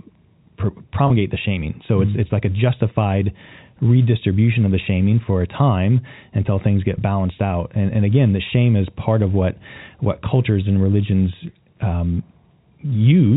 pr- promulgate the shaming. So mm-hmm. it's it's like a justified redistribution of the shaming for a time until things get balanced out. And, and again, the shame is part of what what cultures and religions. Um, use